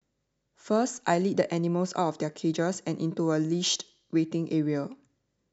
first I lead the animals out of their cages and into a leashed waiting area